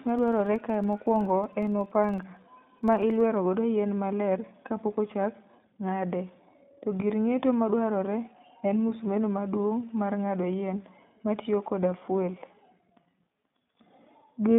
madwarore ka mokwongo en opanga, ma ilwero go yien maler ka pokochak ng'ade. To gir ng'eto madwarore en musmeno maduong' mar ng'ado yien, matiyo koda fuel. Gir